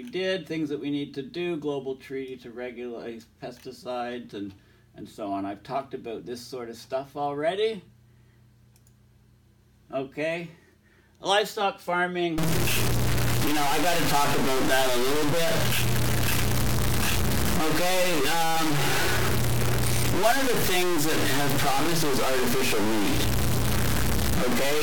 did. Things that we need to do, global treaty to regulate pesticides and, and so on. I've talked about this sort of stuff already. Okay. Livestock farming, you know, I got to talk about that a little bit. Okay. Um, one of the things that has promise is artificial meat. Okay